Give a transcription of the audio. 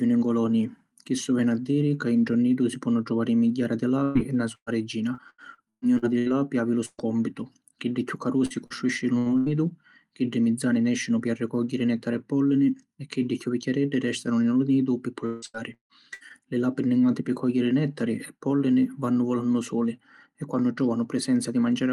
vìvinu in colonî. Chissu veni a diri ca intra un nidu si ponnu truvari migghiara di lapi e na sula regina. Ogni una di li lapi havi lu so còmpitu: chiddi chiù carusi costruìscinu lu nidu, chiddi mizzani nèscinu pi arricògghiri nèttari e pòllini e chiddi chiù vicchiareddi rèstanu nni lu nidu pi puliziari. Li lapi ningati pi cògghiri nèttari e pòllini, vannu vulannu suli, e quannu tròvanu prisenza di manciari